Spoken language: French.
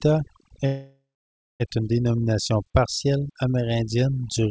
est une dénomination partiellement amérindienne du